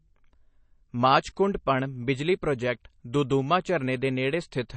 ਮਾਛਕੁੰਡ ਪਣ ਬਿਜਲੀ ਪ੍ਰੋਜੈਕਟ ਦੁਦੁਮਾ ਝਰਨੇ ਦੇ ਨੇੜੇ ਸਥਿਤ